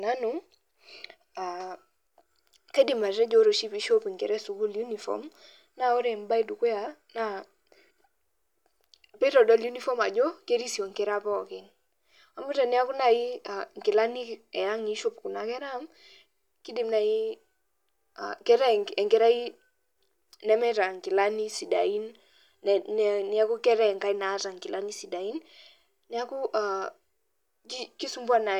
nanu, kaidim atejo ore oshi peishop inkera esukul unifom, naa ore embaye edukuya naa peitodolu unifom ajo kerisio inkera pookin, amu teneaku nai inkilani eang eishop kuna kera, keidim nai keitai enkerai nemeata inkilani sidain, neaku keatae enkae naata inkilani sidain, neaku keisumbuan